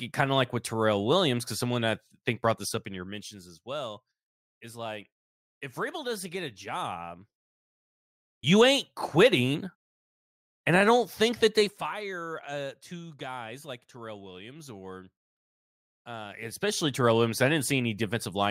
it kind of like with Terrell Williams, because someone I think brought this up in your mentions as well, is like if Vrabel doesn't get a job, you ain't quitting and I don't think that they fire uh, two guys like Terrell Williams or uh, especially Terrell Williams. I didn't see any defensive line